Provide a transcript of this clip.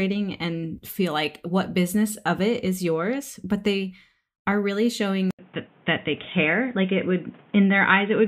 frustrating and feel like what business of it is yours, but they are really showing that, that they care. Like it would, in their eyes, it would